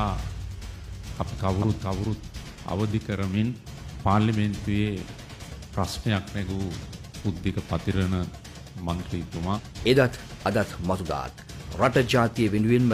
අපි කවුරුත් අවධි කරමින් පාර්ලිමේන්තුවේ ප්‍රශ්නයක් නැගූ උද්දික පතිරණ මන්ත්‍රීතුමා එදත් අදත් මතුදාත් රට ජාතිය වෙනුවෙන්ම